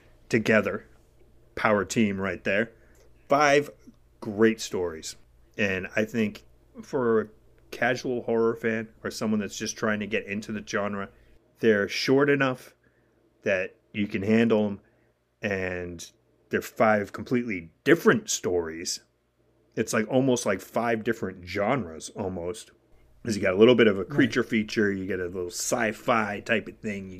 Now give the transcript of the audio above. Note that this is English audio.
together. Power team right there. Five great stories. And I think for casual horror fan or someone that's just trying to get into the genre. They're short enough that you can handle them, and they're five completely different stories. It's like almost like five different genres almost. Because you got a little bit of a creature right. feature, you get a little sci fi type of thing, you